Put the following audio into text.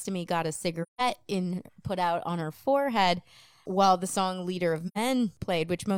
to me got a cigarette in put out on her forehead while the song Leader of Men played, which most